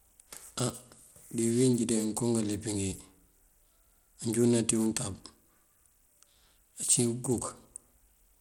Á dí bëwínjí ngënko ngalíp ngí manjúundëna ţí untab ací: uguk,